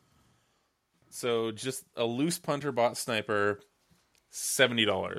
So just a loose punter bot sniper seventy dollars.